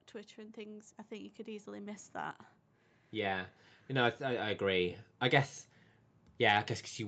Twitter and things, I think you could easily miss that. Yeah, you know, I, I agree. I guess yeah, I guess because you